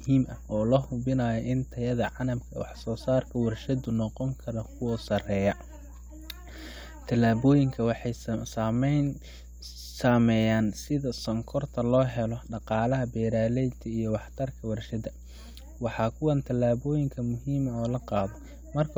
muhiim ah oo hubiya in tayada canabka iyo wax-soosaarka warshaduhu noqdaan kuwo sarreeya. Tallaabooyinkan waxay saameeyaan sida sonkorta loo helo, dhaqaalaha beeraleyda, iyo waxtarka warshadaha. Waa kuwan tallaabooyinka muhiimka ah ee la qaado: Marka